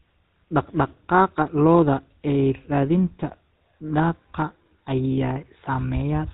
Dhaqdhaqaaqa lo'da ee raadinta daaqa ayaa saameeya